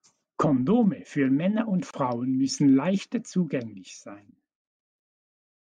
Kondome für Männer und Frauen müssen leichter zugänglich sein.